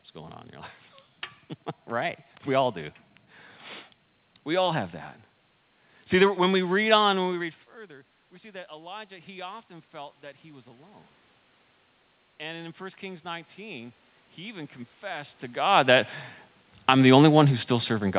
going on in your life? right? We all do. We all have that. See, when we read on, when we read further, we see that Elijah, he often felt that he was alone. And in 1 Kings 19, he even confessed to God that I'm the only one who's still serving